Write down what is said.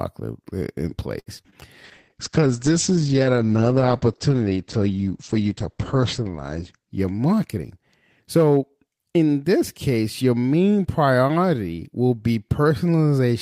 walk in place. because this is yet another opportunity to you for you to personalize your marketing. So in this case, your main priority will be personalization,